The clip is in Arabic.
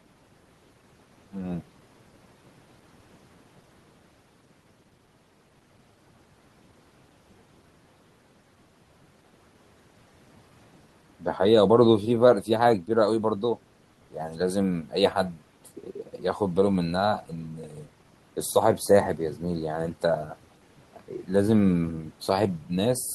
امم ده حقيقة برضه في فرق في حاجة كبيرة قوي برضه يعني لازم أي حد ياخد باله منها إن الصاحب ساحب يا زميلي يعني أنت لازم تصاحب ناس